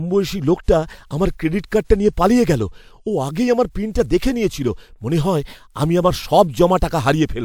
কমবয়সী লোকটা আমার ক্রেডিট কার্ডটা নিয়ে পালিয়ে গেল। ও আগেই আমার পিনটা দেখে নিয়েছিল। মনে হয় আমি আমার সব জমা টাকা হারিয়ে ফেলব।